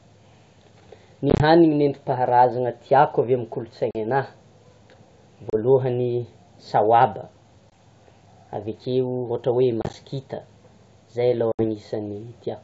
Ny hanina nentim-paharazana tiako avy amin'ny kolontainahy, voalohany saoba, avekeo ohatra hoe: masikita zay lôha anisan'ny tiako.